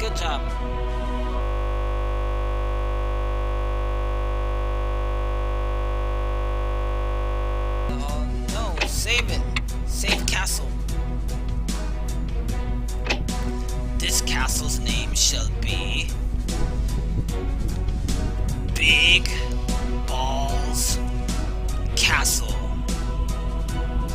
big balls castle.